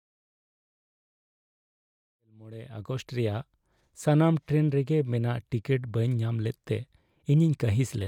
ᱪᱮᱱᱱᱟᱭ ᱠᱷᱚᱱ ᱫᱤᱞᱞᱤ ᱦᱟᱹᱵᱤᱡ ᱑᱕ ᱟᱜᱚᱥᱴ ᱨᱮᱭᱟᱜ ᱥᱟᱱᱟᱢ ᱴᱨᱮᱱ ᱨᱮᱜᱮ ᱢᱮᱱᱟᱜ ᱴᱤᱠᱤᱴ ᱵᱟᱹᱧ ᱧᱟᱢ ᱞᱮᱫᱛᱮ ᱤᱧᱤᱧ ᱠᱟᱺᱦᱤᱥ